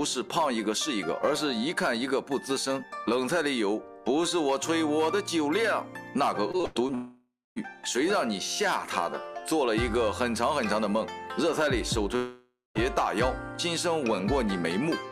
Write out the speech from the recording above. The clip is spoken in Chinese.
是胖一个是一个，而是一看一个不吱声。冷菜里有，不是我吹我的酒量。那个恶毒女谁让你吓她的？做了一个很长很长的梦。热菜里首推节大腰，今生吻过你眉目。